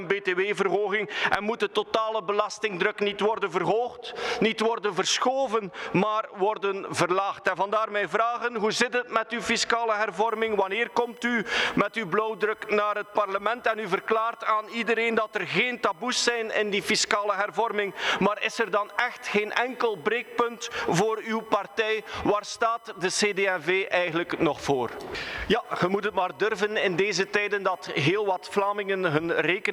BTW-verhoging en moet het totaal totale belastingdruk niet worden verhoogd, niet worden verschoven, maar worden verlaagd. En vandaar mijn vragen, hoe zit het met uw fiscale hervorming? Wanneer komt u met uw blauwdruk naar het parlement? En u verklaart aan iedereen dat er geen taboes zijn in die fiscale hervorming, maar is er dan echt geen enkel breekpunt voor uw partij? Waar staat de CD&V eigenlijk nog voor? Ja, je moet het maar durven in deze tijden dat heel wat Vlamingen hun rekeningen